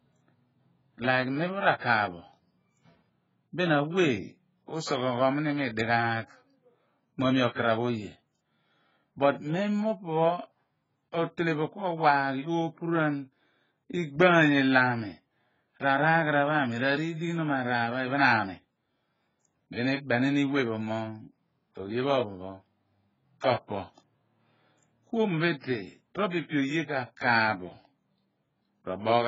like me pho rakaaph bo biin awe usur gho ghom ni imi dighaag mo mi okarap oye but men mo opo pho orele bo awaghi opur uan lgbaay iloomi raar raghara pho ami bin ibenini we pho mo oye pho op mo ko po ku omo phi di trobo ipe oye kakaph bo ro booghan